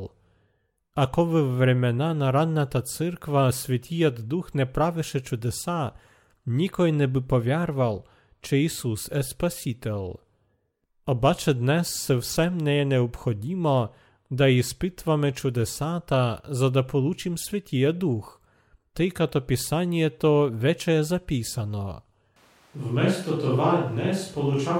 Ако в времена на ранната църква Светият Дух не правеше чудеса, никой не би повярвал, че Ісус е Спасител. Обаче днес съвсем не е необходимо да изпитваме чудесата, за да получим Святия Дух, тъй като Писанието вече е записано. Вместо това днес получаването